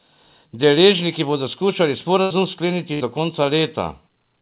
Deležniki bodo skušali sporazum skleniti do konca leta.